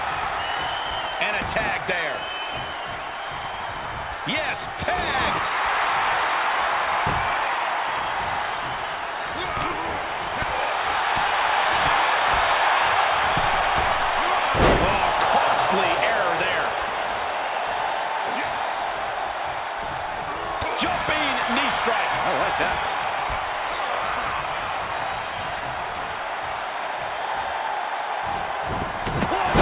And a tag there. Yes, tag! Oh, costly error there. Jumping knee strike. I like that.